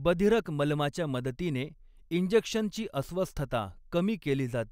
बधीरक मलमाच्या मदतीने इंजेक्शनची अस्वस्थता कमी केली जाते.